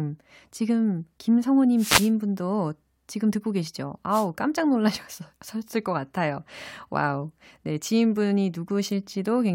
지금 김성호님 지인분도 지금 듣고 계시죠? 아우, 깜짝 놀라셨을 것 같아요. 와우. 네, 지인분이 누구실지도